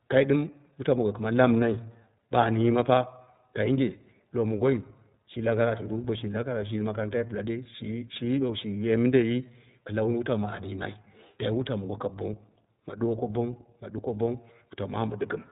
kai ɗɨm wutau mongo ma hamnai bo an yimafa ka yinge lowo mongo woi shi lakarake bo shi lakarafe, shi la makaranta pɨlandei? Shi do, shi ye mindei? Ka launi wutaumi an yima ka dai wutau mongo kaap bong ma ɗuwe ko bong, wutau mamu ɗɨgɨm